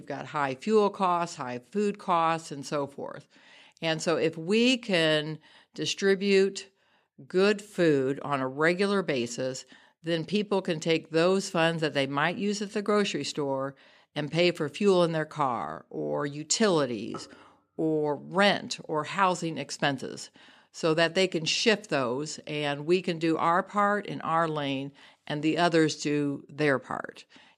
got high fuel costs, high food costs, and so forth. And so if we can distribute good food on a regular basis, then people can take those funds that they might use at the grocery store and pay for fuel in their car or utilities or rent or housing expenses so that they can shift those and we can do our part in our lane and the others do their part.